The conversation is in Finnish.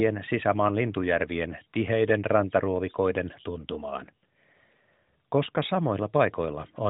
sisämaan lintujärvien tiheiden rantaruovikoiden tuntumaan. Koska samoilla paikoilla on